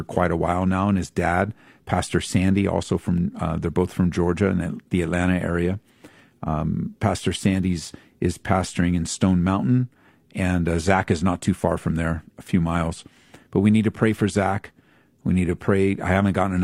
quite a while now. And his dad, Pastor Sandy, also from, uh, they're both from Georgia and the Atlanta area. Um, pastor Sandy's is pastoring in Stone Mountain. And uh, Zach is not too far from there, a few miles. But we need to pray for Zach. We need to pray. I haven't gotten